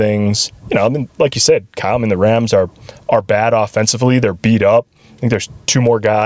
things, you know, I mean, like you said, Kyle, I mean, the Rams are are bad offensively. They're beat up. I think there's two more